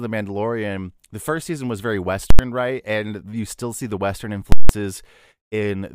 of The Mandalorian, the first season was very Western, right? And you still see the Western influences in